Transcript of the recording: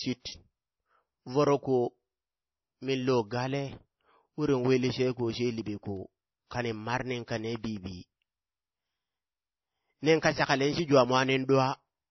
tishid, voro ko minlo gaale wurin wi lishe ko she liɓe ko kani marnin ka ne bibi, nin ka shakalen shi jwa mwanin ɗwa